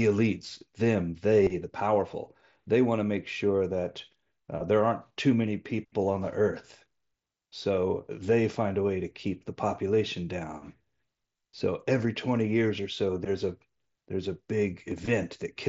elites, them, they, the powerful, they want to make sure that uh, there aren't too many people on the earth. So they find a way to keep the population down. So every 20 years or so, there's a there's a big event that